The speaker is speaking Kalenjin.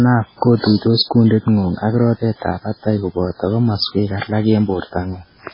nerve kotuitos kunditngung ak rotet ab batai koboto komoswek alak en bortangung